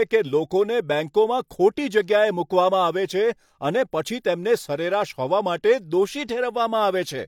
કે લોકોને બેંકોમાં ખોટી જગ્યાએ મૂકવામાં આવે છે, અને પછી તેમને સરેરાશ હોવા માટે દોષી ઠેરવવામાં આવે છે.